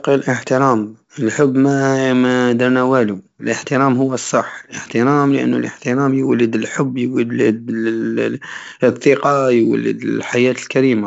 الاحترام الحب مادرنا والو الاحترام هو الصح الاحترام لانو الاحترام يولد الحب يولد تردد. التقة يولد الحيات الكريمة